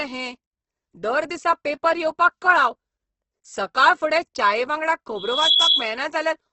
रे हें! दर दिसा पेपर येवपाक कळाव. सकाळफुडें च्यायेवांगडा खबरो वाचपाक मेळना जाल्यार